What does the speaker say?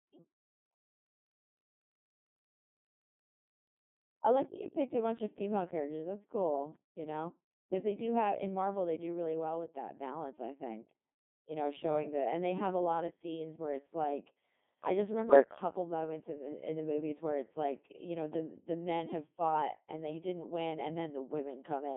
I like that you picked a bunch of female characters. That's cool, you know, because they do have in Marvel, they do really well with that balance, I think. You know, showing the and they have a lot of scenes where it's like I just remember a couple moments in the in the movies where it's like, you know, the the men have fought and they didn't win and then the women come in